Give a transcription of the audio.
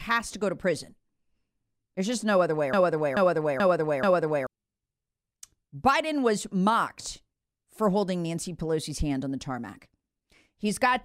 has to go to prison. There's just no other way Biden was mocked for holding Nancy Pelosi's hand on the tarmac. He's got